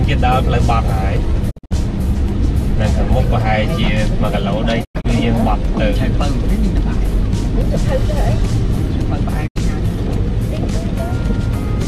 ជិតដល់ផ្លូវបត់ហើយនៅខាងមុខប្រហែលជាមួយគីឡូដែរទៀតគឺយើងបត់ទៅខែ5 Đứng được hơn thế